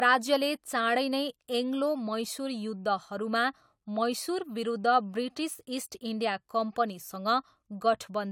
साम्राज्यले चाँडै नै एङ्ग्लो मैसुर युद्धहरूमा मैसुरविरुद्ध ब्रिटिस इस्ट इन्डिया कम्पनीसँग गठबन्धन